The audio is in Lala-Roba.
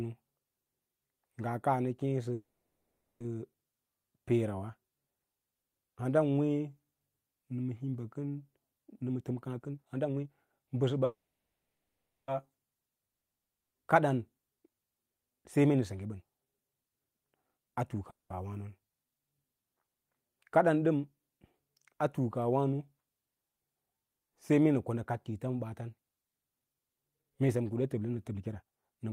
ngaa kaa nə keẽsə peera wa handan weẽ nə ma himba kən nə ma təmka, kən handa wěě mbəsəba kaɗan fai mee nə sangge bəna tuuka wâno, kadan ɗən a tunka wano sai mee nə ko nə kaɗ tiits ma baatan mee sem kuɗa təblə nə təblə kure nə